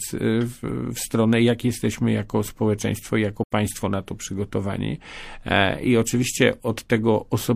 e, w, w stronę, jak jesteśmy jako społeczeństwo, jako państwo na to przygotowani. E, I oczywiście od tego